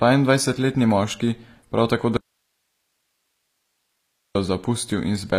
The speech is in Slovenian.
Dvaindvajsetletni moški, prav tako zapustil in